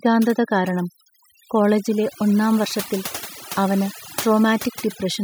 ഏകാന്തത കാരണം കോളേജിലെ ഒന്നാം വർഷത്തിൽ അവനു ട്രോമാറ്റിക് ഡിപ്രഷൻ